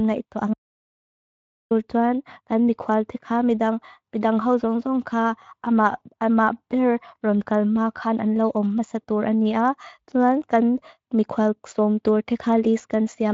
ngay tu angay tuan kan mikwal dekha midang, midang haw zong zong ka ama, ama per rong kalmakan an law ong masa tur ani a. Tumitur tuan kan mikwal zong tur dekha lis kan siam